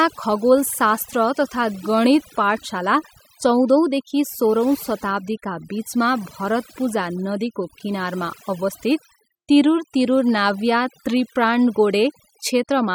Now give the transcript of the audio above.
खगोलशास्त्र तथा गणित पाठशाला चौधौँदेखि सोह्रौँ शताब्दीका बिचमा भरतपुजा नदीको किनारमा अवस्थित, तिरुर तिरुनावया त्रिप्रान्गोडे क्षेत्रमा